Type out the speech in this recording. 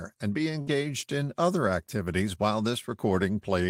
and be engaged in other activities while this recording plays